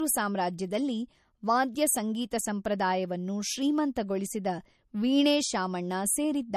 ಸಾಮ್ರಾಜ್ಯದಲ್ಲಿ ವಾದ್ಯ ಸಂಗೀತ ಸಂಪ್ರದಾಯವನ್ನು ಶ್ರೀಮಂತಗೊಳಿಸಿದ ವೀಣೆ ಶಾಮಣ್ಣ ಸೇರಿದ್ದಾರೆ.